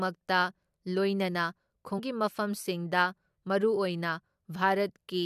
ꯈꯨꯗꯤꯡꯃꯛꯇ ꯂꯣꯏꯅꯅ ꯈꯨꯡꯒꯪꯒꯤ ꯃꯐꯝꯁꯤꯡꯗ, ꯃꯔꯨꯑꯣꯏꯅ ꯚꯥꯔꯠꯀꯤ